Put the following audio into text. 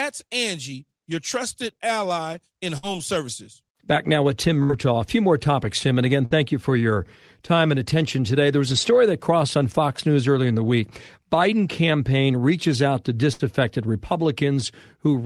That's Angie, your trusted ally in home services. Back now with Tim Murtaugh. A few more topics, Tim. And again, thank you for your time and attention today. There was a story that crossed on Fox News earlier in the week. Biden campaign reaches out to disaffected Republicans who